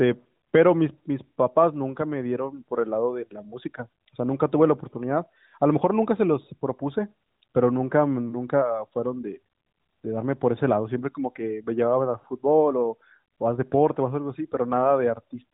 pero mis, mis papás nunca me dieron por el lado de la música, o sea, nunca tuve la oportunidad, a lo mejor nunca se los propuse, pero nunca, nunca fueron de, de darme por ese lado, siempre como que me llevaban al fútbol o, o haz deporte o haz algo así, pero nada de, artisti-